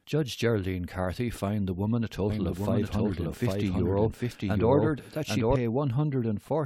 Judge Geraldine Carthy fined the woman a total of 550 euro and ordered that she pay 140